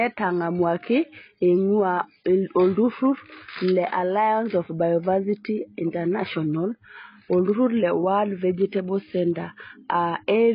netangamuaki eingua oltururi le Aliance of Bioversity International ,olturur le World vegetable Center aa